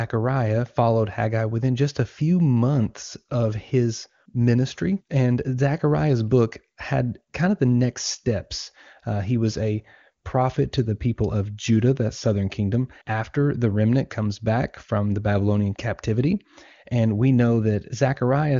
Zechariah followed Haggai within just a few months of his ministry. And Zechariah's book had kind of the next steps. Uh, he was a prophet to the people of Judah, the southern kingdom, after the remnant comes back from the Babylonian captivity. And we know that Zechariah's